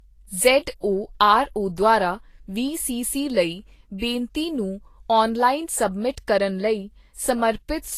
ZO RO ਦੁਆਰਾ VCC ਲਈ ਬੇਨਤੀ ਨੂੰ ਔਨਲਾਈਨ ਸਬਮਿਟ ਕਰਨ ਲਈ ਸਮਰਪਿਤ